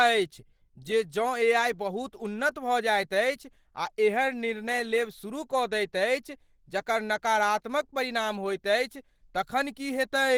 अछि जे जँ एआई बहुत उन्नत भऽ जाइत अछि आ एहन निर्णय लेब शुरू कऽ दैत अछि जकर नकारात्मक परिणाम होयत अछि तखन की हेतैक